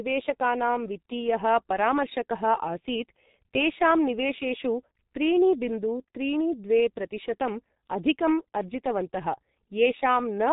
निवेशकानां वित्तीयः परामर्शकः आसीत्, तेषां निवेशेषु त्रीणि बिन्दु त्रीणि द्वे प्रतिशतम् अधिकम् अर्जितवन्तः, येषां न